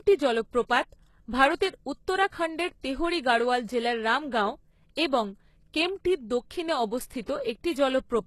জলপ্রপাত ভারতের উত্তরাখণ্ডের তেহরি গাড়োয়াল জেলার রাম গাঁও এবং কেম্পটির দক্ষিণে অবস্থিত একটি জলপ্রপাত।